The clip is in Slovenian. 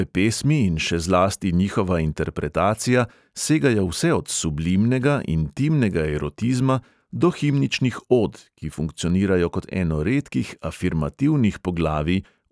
pesmi in še zlasti njihova interpretacija segajo vse od sublimnega, intimnega erotizma do himničnih od, ki funkcionirajo kot eno redkih afirmativnih poglavij